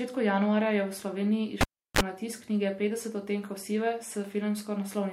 začetku januarja je v Sloveniji ponatis knjige Petdeset odtenkov sive s filmsko naslovnico.